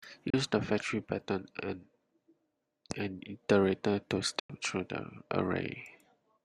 Use the factory pattern and an iterator to step through the array.